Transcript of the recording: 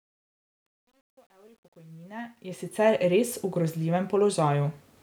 s štiristo evri pokojnine je sicer res v grozljivem položaju.